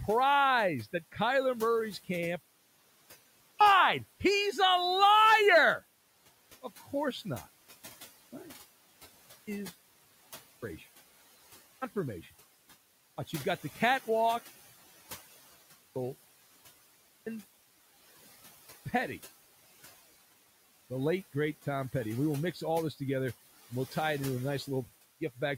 surprised that Kyler Murray's camp lied? He's a liar! Of course not. Right? is corroboration, confirmation. thoughts you've got the catwalk, medical, and Petty the late, great Tom Petty. And we will mix all this together and we'll tie it into a nice little gift bag